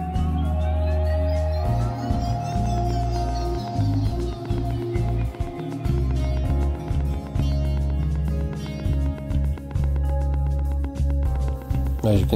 As you can